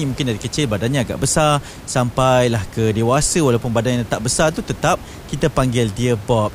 mungkin dari kecil badannya agak besar sampailah ke dewasa walaupun badannya tak besar tu tetap kita panggil dia Bob